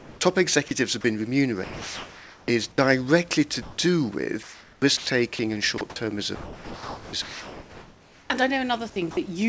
that top executives have been remunerated is directly to do with risk taking and short termism in corporate decision making. And I know another thing that you